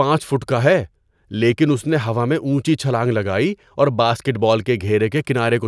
پانچ فٹ کا ہے لیکن اس نے ہوا میں اونچی چھلانگ لگائی اور باسکٹ بال کے گھیرے کے کنارے کو